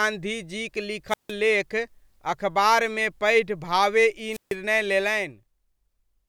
गाँधीजीक लिखल लेख अखबारमे पढ़ि भावे ई निर्णय लेलनि।